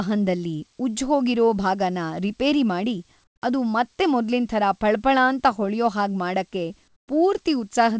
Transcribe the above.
ವಾಹನ್ದಲ್ಲಿ ಉಜ್ಜ್‌ಹೋಗಿರೋ ಭಾಗನ ರಿಪೇರಿ ಮಾಡಿ ಅದು ಮತ್ತೆ ಮೊದ್ಲಿನ್‌ ಥರ ಫಳಫಳಾಂತ ಹೊಳ್ಯೋ‌ ಹಾಗ್‌ ಮಾಡಕ್ಕೆ ಪೂರ್ತಿ